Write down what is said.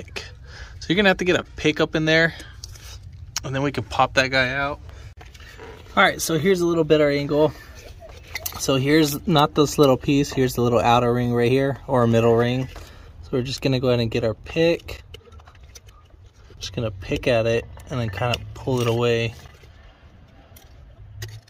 pick. So you're gonna have to get a pick up in there and then we can pop that guy out. All right, so here's a little bit our angle. So here's not this little piece, here's the little outer ring right here, or middle ring. So we're just gonna go ahead and get our pick. Just gonna pick at it and then kind of pull it away.